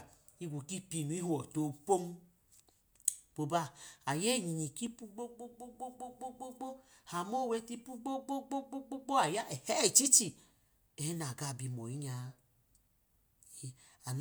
higbo kipinu ohọwọtu opon. Po bə ayeyinyinyi kipu gbogbogbogbo, amowe tipu gbogbogbogbo, aya ẹhẹ ichichẹ nakage moyi nya,